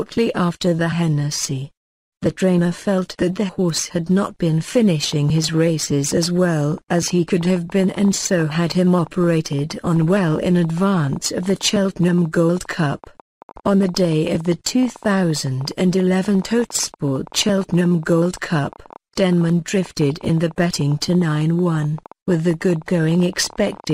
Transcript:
shortly after the Hennessy. The trainer felt that the horse had not been finishing his races as well as he could have been and so had him operated on well in advance of the Cheltenham Gold Cup. On the day of the 2011 Totesport Cheltenham Gold Cup, Denman drifted in the betting to 9-1, with the good going expected